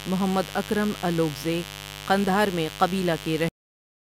محمد اکرم الوکہزے قندھار میں قبیلہ کے رہنما